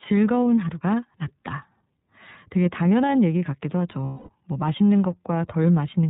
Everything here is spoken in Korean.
즐거운 하루가 낫다. 되게 당연한 얘기 같기도 하죠. 뭐 맛있는 것과 덜 맛있는